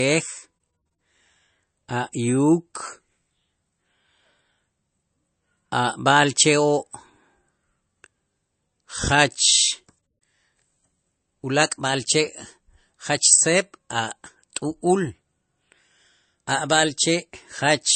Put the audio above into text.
keej, a' yuk, a' b'a'alche'oo' jach ulaak' b'a'alche' jach seeb' a' t'u'ul, a' b'a'alche' jach